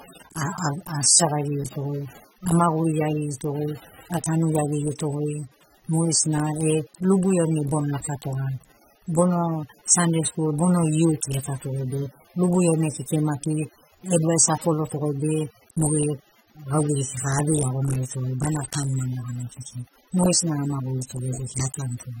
asegagirito goi, amaguri iagirito goi, atanu iagirito goi. Mogesina, e lubu iaunai bono lakatoga, bono sunday skul, bono youth getato goi be, lubu iaunai kekei maki advais a foloto goi be mogeri gauveiri kika avei iagomarito goi bana tanu namo gana kekei. Mogesina amagurito goi kekei atanuto